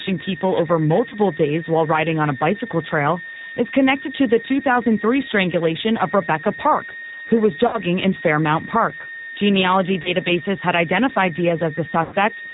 people over multiple days while riding on a bicycle trail, is connected to the 2003 strangulation of Rebecca Park, who was jogging in Fairmount Park. Genealogy databases had identified Diaz as the suspect,